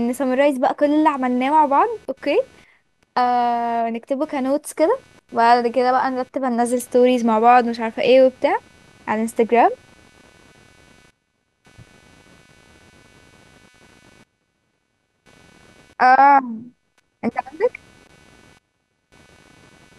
نسمرايز بقى كل اللي عملناه مع بعض اوكي آه نكتبه كنوتس كده وبعد كده بقى نرتب هننزل ستوريز مع بعض مش عارفه ايه وبتاع على انستجرام اه انت عندك